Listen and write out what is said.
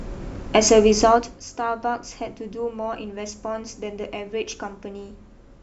as a result Starbucks had to do more in response than the average company